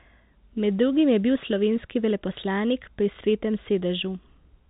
Med drugim je bil slovenski veleposlanik pri Svetem sedežu.